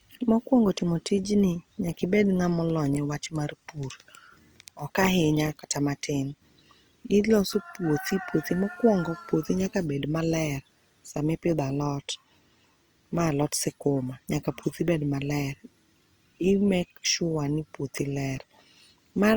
Mokwongo timo tijni, nyaka ibed ng'ama olony e wach mar pur. Ok ahinya kata matin. Iloso puothi, puothi mokwongo, puothi nyaka bed maler sama ipidho alot, ma alot sikuma. Nyaka puothi bed maler. I make sure ni puothi ler. Mar